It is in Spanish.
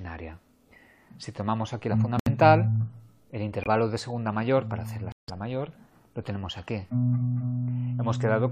imaginaria. Si tomamos aquí la fundamental, el intervalo de segunda mayor para hacer la escala mayor, lo tenemos aquí. Hemos quedado